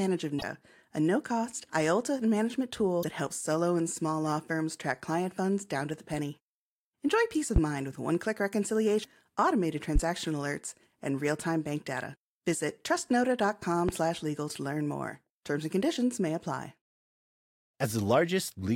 advantage of NOTA, a no-cost IOLTA management tool that helps solo and small law firms track client funds down to the penny. Enjoy peace of mind with one-click reconciliation, automated transaction alerts, and real-time bank data. Visit trustnota.com/legal to learn more. Terms and conditions may apply. As the largest legal